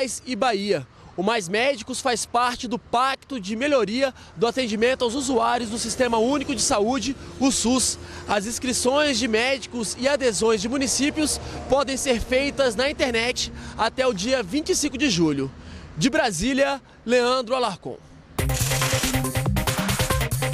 e Bahia. O Mais Médicos faz parte do Pacto de Melhoria do Atendimento aos Usuários do Sistema Único de Saúde, o SUS. As inscrições de médicos e adesões de municípios podem ser feitas na internet até o dia 25 de julho. De Brasília, Leandro Alarcon.